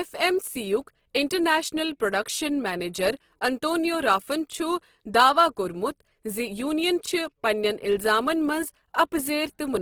F M C یُک international production manager Antonio رافن چھ داواہ کوٚرمُت زِ یونین چھِ پننٮ۪ن اِلزامن منٛز اپزیٲرۍ تہٕ